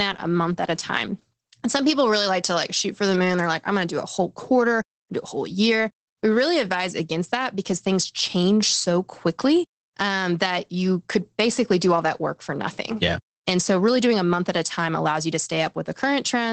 out a month at a time. And some people really like to like shoot for the moon. They're like, I'm going to do a whole quarter, do a whole year. We really advise against that because things change so quickly um, that you could basically do all that work for nothing. Yeah. And so, really doing a month at a time allows you to stay up with the current trends